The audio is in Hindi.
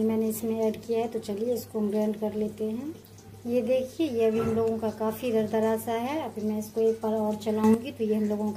मैंने इसमें ऐड किया है तो चलिए इसको हम ग्राइंड कर लेते हैं ये देखिए ये अभी हम लोगों का काफ़ी दरदरा सा है अभी मैं इसको एक बार और चलाऊंगी तो ये हम लोगों